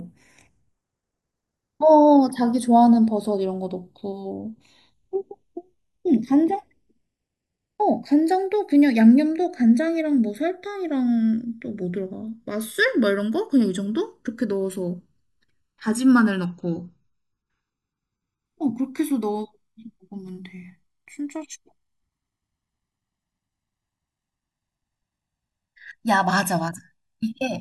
어, 자기 좋아하는 버섯 이런 거 넣고. 응, 간장, 어, 간장도 그냥 양념도 간장이랑 뭐 설탕이랑 또 뭐 들어가? 맛술? 뭐 이런 거? 그냥 이 정도? 그렇게 넣어서 다진 마늘 넣고. 어, 그렇게 해서 넣어서 먹으면 돼. 진짜 쉽- 야, 맞아, 맞아. 이게,